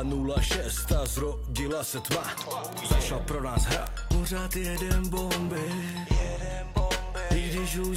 2006 a zrodila se tma Začala pro nás hra Pořád jedem bomby Jedem i když už